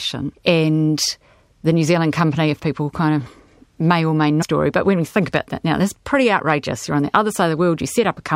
And the New Zealand Company, of people kind of may or may not story. But when we think about that now, that's pretty outrageous. You're on the other side of the world, you set up a